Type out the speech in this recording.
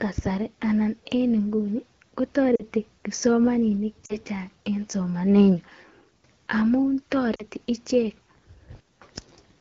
kasari anan en nguni kotoreti kipsomaninik chechang en somanenywan amun toreti ichek,